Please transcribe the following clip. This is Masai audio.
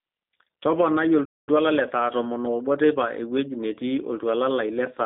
toponai oltuala le saa tomon oobo teipa ewueji netii oltuala lai le